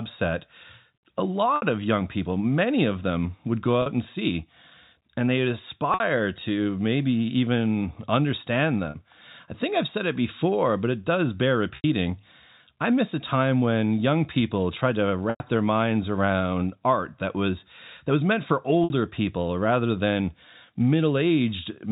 subset a lot of young people many of them would go out and see and they would aspire to maybe even understand them. I think I've said it before, but it does bear repeating. I miss a time when young people tried to wrap their minds around art that was that was meant for older people rather than middle-aged